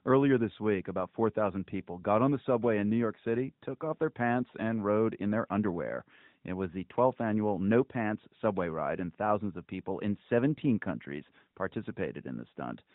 Earlier this week, about 4,000 people got on the subway in New York City, took off their pants, and rode in their underwear. It was the 12th annual No Pants Subway Ride, and thousands of people in 17 countries participated in the stunt.